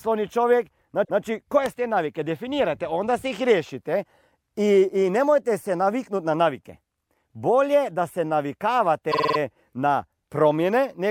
poslovni čovjek. Znači, koje ste navike definirate, onda se ih riješite i, i nemojte se naviknuti na navike bolje da se navikavate na promjene nego